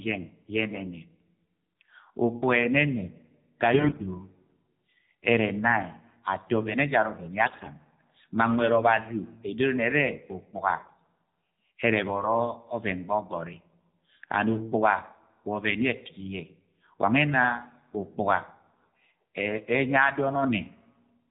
jẹng yẹ ẹnẹnẹb. Ukpuga ẹnẹnẹb ga yẹ odo ẹrẹ ena yẹ ato ọvẹn ẹjara yẹ asang. Ma nwẹd Ọbazi edoro ni ẹrẹ ukpuga ẹrẹ ẹbọrọ ọvẹn gbọgbọri and ukpuga wa ọvẹn yẹ ẹpigi yẹ wa nwẹ ena ukpuga ẹnyi adọn ọnnẹ,